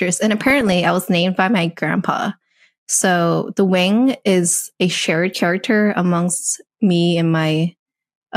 And apparently, I was named by my grandpa. So, the wing is a shared character amongst me and my